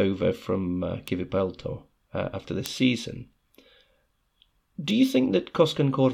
over from uh, Kivipelto uh, after this season. Do you think that Koskenkorva